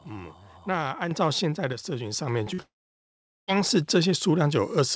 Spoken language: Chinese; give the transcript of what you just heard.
嗯，那按照现在的社群上面去光是这些数量就有二十